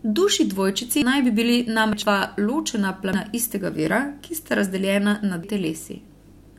Duši dvojčici naj bi bili namreč dva ločena plamena istega vira, ki sta razdeljena na telesi.